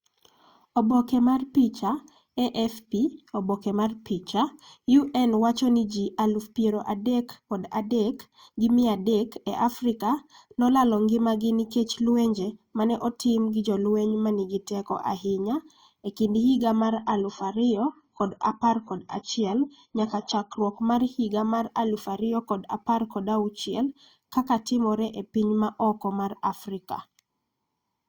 Oboke mar picha, AFP Oboke mar picha, UN wacho ni ji 33,300 e Afrika nolalo ngimagi nikech lwenje ma ne otim gi jolweny ma nigi teko ahinya e kind higa mar 2011 nyaka chakruok mar higa mar 2016. kaka timore e piny ma oko mar Afrika.